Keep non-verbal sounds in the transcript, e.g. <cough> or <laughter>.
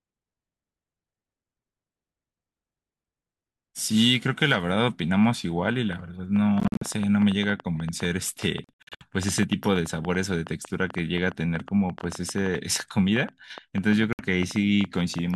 Sí, creo que la verdad opinamos igual y la verdad no, no sé, no me llega a convencer <laughs> este, pues ese tipo de sabores o de textura que llega a tener como pues ese, esa comida. Entonces yo creo que ahí sí coincidimos